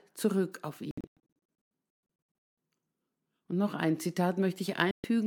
zurück auf ihn. Und noch ein Zitat möchte ich einfügen